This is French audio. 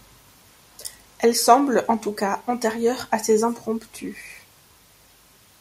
Elles semblent, en tout cas, antérieures à ses impromptus.